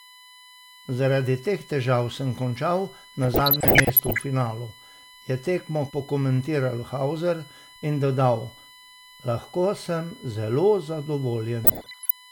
Zaradi teh težav sem končal na zadnjem mestu v finalu," je tekmo pokomentiral Halzer in dodal: "Lahko sem zelo zadovoljen.